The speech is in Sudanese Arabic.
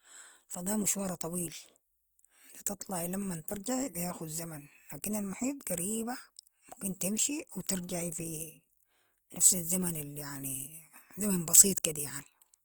فضاء مشوارا طويل تطلعي لمن ترجعي بياخد زمن، لكن المحيط قريبة، ممكن تمشي و ترجعي في نفس الزمن اليعني زمن بسيط كدي يعني.